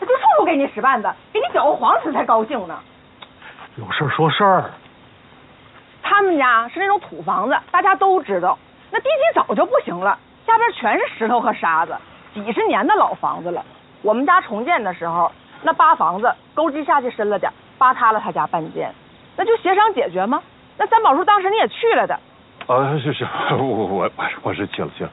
他就处处给你使绊子，给你搅个黄他才高兴呢。有事说事儿。他们家是那种土房子，大家都知道，那地基早就不行了，下边全是石头和沙子，几十年的老房子了。我们家重建的时候，那扒房子沟基下去深了点，扒塌了他家半间，那就协商解决吗？那三宝叔当时你也去了的。啊，是是，我我我我是去了去了。